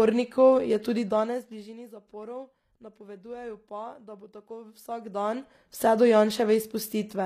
podpornikov je tudi danes v bližini zaporov, napovedujejo pa, da bo tako vsak dan, vse do Janševe izpustitve.